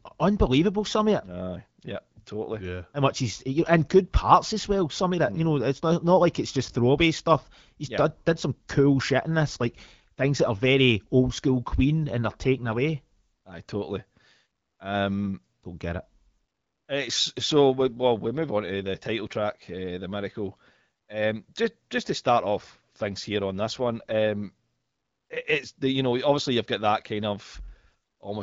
unbelievable. Some of it. Uh, yeah, totally. Yeah. How much he's and good parts as well. Some of that, mm. you know, mm. it's not, not like it's just throwaway stuff. He's yeah. did, did some cool shit in this, like things that are very old school Queen and they're taken away. I totally. Um, don't get it. It's so we, well. We move on to the title track, uh, the miracle. Um, just just to start off things here on this one, um, it, it's the you know obviously you've got that kind of almost